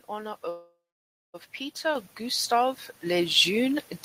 honor of Peter Gustav Lejeune